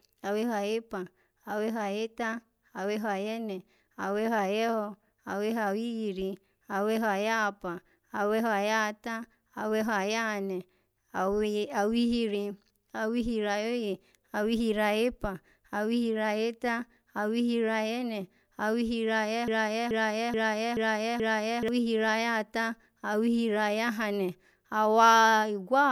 aweho ayepa, aweho ayeta, aweho ayene, aweho ayeho, aweho ayihiri, awene ayahapa, aweho ayahata, aweho ayahane, awe-awihiri, awihiri ayoye, awihiri ayepa, awihiri ayeta, awihiri ayene, awihiri ayeho, awihiri ayahata, awihiri ayahana, awa-igwahapa.